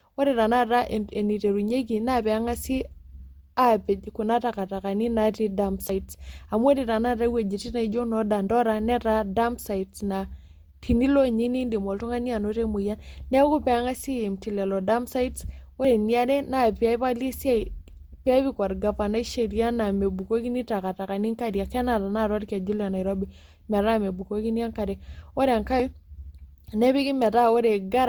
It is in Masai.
Ore tenakata eneiterunyeki naa peeng'asi aapej kuna takatakani naatii dump sites. Amu ore tenakata iwuejitin naijo noo dandora netaa dump sites naa tinilo ninye niindim oltung'ani anoto emoyan. Neaku peeng'asi aempti lelo dump sites ore niare naapeepali esiai, peepik olgafanai sheria naa mebukokini takatakani nkariak anaa tenakata olkeju le Nairobi metaa mebukokini enkare. Ore engai nepiki metaa ore  garage